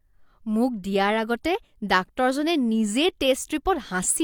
মোক দিয়াৰ আগতে ডাক্তৰজনে নিজে টেষ্ট ষ্ট্ৰিপত হাঁচি